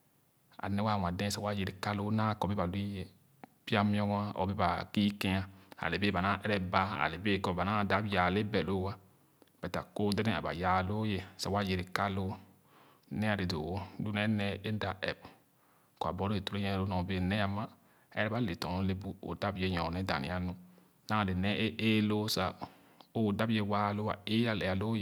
a nwa a nwa dee balu pya muɔgon or bee ba kü ken ale bee ba maa ɛrɛ sa ale bee kɔ ba naa dap yaa le bɛloo but a koo défén aba yaa loo ye sa wa yereka loo nee ale doo wo lu nee nee e mda ɛp kɔ e borloo a ture nyie loo nyobee nee ana ɛrɛ ba letɔn o le bu o dap ye nyohe dania nu naale nee e eeloo sa o dap ye waa loo a ce ah lɛɛ ’ah loo